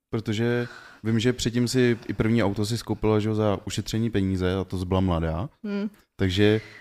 Protože vím, že předtím si i první auto si skoupila že za ušetření peníze a to byla mladá. Mm. Takže